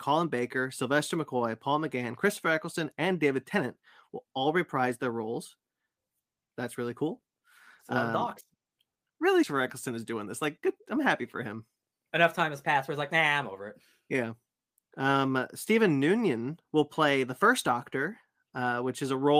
Colin Baker, Sylvester McCoy, Paul McGann, Christopher Eccleston, and David Tennant will all reprise their roles. That's really cool. Um, Really Christopher Eccleston is doing this. Like, good. I'm happy for him. Enough time has passed where it's like, nah, I'm over it. Yeah. Um, Stephen Noonan will play the first Doctor, uh, which is a role